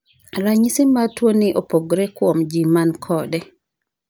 Ranyisi mar tuo ni opogore kuom ji man kode .